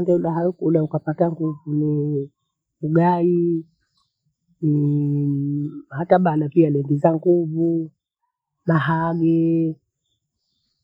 ula haikula ukapata nguvu nii ugayii, niii hata bana kia niongeza nguju. Nahamii,